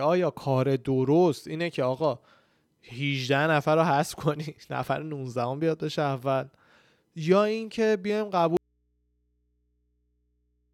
آیا کار درست اینه که آقا 18 نفر رو حذف کنی نفر 19 بیاد بشه اول یا اینکه بیایم قبول